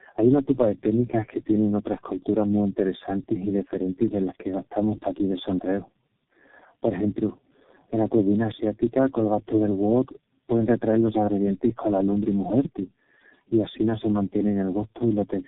ai una tupa de ténicas que tienin otras colturas, mu enteressantis i deferentis delas que gastamus paquí de sonureu. Por exempru, ena cozina asiática, col gastu del wok, puein retrael los agredientis cola lumbri mu huerti, i assina se mantienin el gustu i la